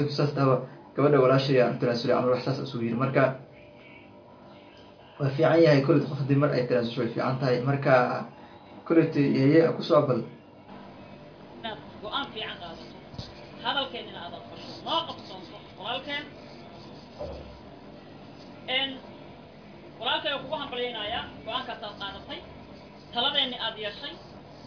arrintu saas tahaba gabadha walaashay aan tanaasulay camal wax saas isugu yiri marka waa fiican yahay kollet qof haddii mar ay tanaasusho way fiican tahay marka kollet yaye ku soo abal walaalkay aad yeeshay